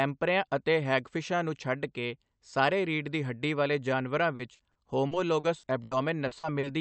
ਲੈਂਪਰਿਆਂ ਅਤੇ ਹੈਗਫਿਸ਼ਾਂ ਨੂੰ ਛੱਡ ਕੇ ਸਾਰੇ ਰੀੜ੍ਹ ਦੀ ਹੱਡੀ ਵਾਲੇ ਜਾਨਵਰਾਂ ਵਿੱਚ ਹੋਮੋਲੋਗਸ ਐਬਡੋਮੇਨ ਨਸਾਂ ਮਿਲਦੀਆਂ